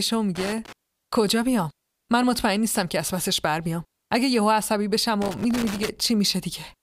و میگه کجا بیام من مطمئن نیستم که از پسش بر بیام اگه یهو عصبی بشم و میدونی دیگه چی میشه دیگه